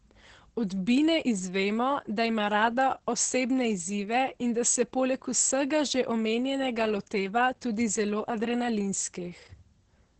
Od Bine izvemo, da ima rada osebne izzive in da se poleg vsega že omenjenega loteva tudi zelo adrenalinskih.